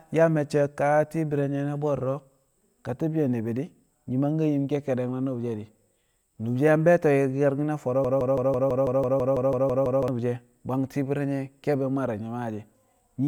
yaa me̱cce ka ti̱i̱bi̱r re̱ nye̱ na bo̱lo̱ro̱ ka ti̱bshe̱ ni̱bi̱ nƴi̱ mangke̱ yim kekkedek nubu she̱ yang be̱e̱to̱ yi̱karki̱n a fo̱ro̱ nu̱bu̱ she̱ bwang ti̱i̱bi̱r re̱ nye̱ ke̱e̱bi̱ mwari̱n nyi̱ maashi̱ nyi̱